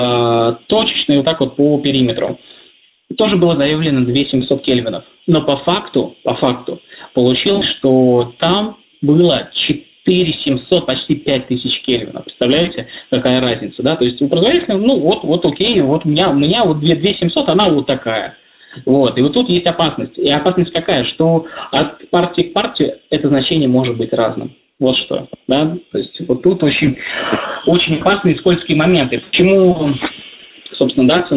а, точечные вот так вот по периметру. Тоже было заявлено 2700 кельвинов, но по факту, по факту получилось, что там было 4 4700, почти 5000 Кельвина. Представляете, какая разница, да? То есть у производителя, ну вот, вот окей, вот у меня, у меня вот 2700, она вот такая. Вот. И вот тут есть опасность. И опасность какая? Что от партии к партии это значение может быть разным. Вот что. Да? То есть вот тут очень, очень опасные скользкие моменты. Почему Собственно, да,